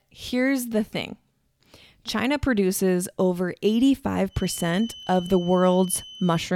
here's the thing China produces over 85% of the world's